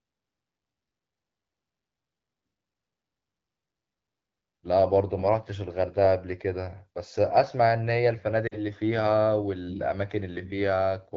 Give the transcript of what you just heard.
لا برضو ما رحتش الغردقة قبل كده بس اسمع ان هي الفنادق اللي فيها والاماكن اللي فيها